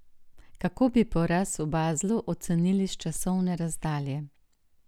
Kako bi poraz v Baslu ocenili s časovne razdalje?